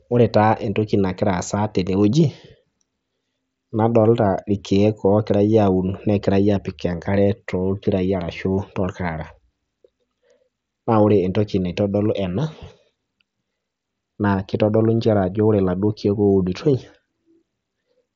Ore taa entoki nagiraa aasa teneweji ,nadolita irkeek ogirae aun ashu lopikitae enkare toorkarara .naa ore entoki naitodolu ena kitodolu ajo ore laduo keek ounitoi